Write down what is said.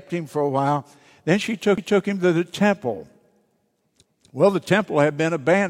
him for a while. Then she took him to the temple. Well, the temple had been abandoned.